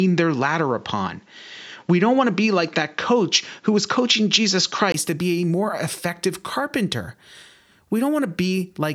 their ladder upon. We don't want to be like that coach who was coaching Jesus Christ to be a more effective carpenter. We don't want to be like